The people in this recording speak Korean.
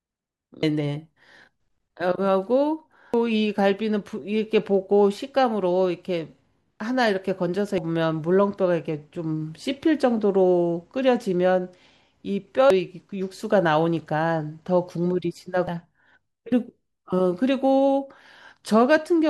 네네네. 하고, 그리고 이 갈비는 부- 이렇게 보고 식감으로 이렇게 하나 이렇게 건져서 먹어보면 물렁뼈가 이렇게 좀 씹힐 정도로 끓여지면 이 뼈에서도 이 그 육수가 나오니까 더 국물이 진하고 겁니다. 그리고, 어, 그리고 저 같은